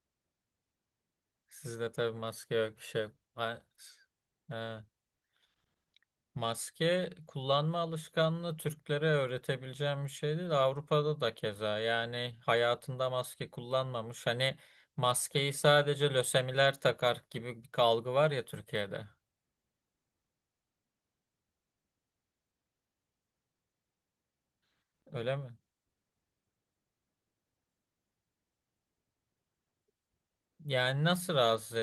Sizde tabii maske yok bir şey yok. Ha. Ha. Maske kullanma alışkanlığı Türklere öğretebileceğim bir şey değil. Avrupa'da da keza. Yani hayatında maske kullanmamış. Hani maskeyi sadece lösemiler takar gibi bir algı var ya Türkiye'de. Öyle mi? Yani nasıl rahatsız